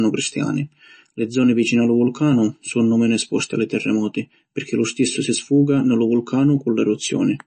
cristiani. Li zoni vicinu a lu vulcanu sunnu menu esposti a li terremoti pirchì lu stissu si sfuga ni lu vulcanu cu l’eruzioni.